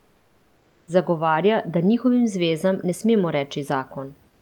Zagovarja, da njihovim zvezam ne smemo reči zakon.